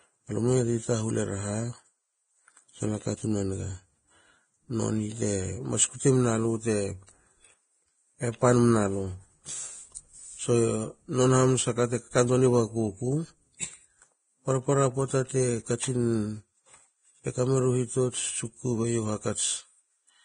alu mne tati tahul era ha so lua katun a niga. noni te mas kute mna lu te pan malu. so non hamansa kate kantoani bakuguku parpara pota te katsin teka meru hitots tsu kukubei u hakats